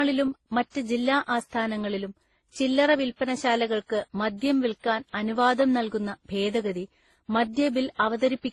മറ്റ് ജില്ലാ ആസ്ഥാനങ്ങളിലും ചില്ലറ വിൽപ്പനശാലകൾക്ക് മദ്യം വിൽക്കാൻ അനുവാദം നൽകുന്ന ഭേദഗതി മദ്യ ബിൽ അവതരിപ്പിക്കുമെന്ന്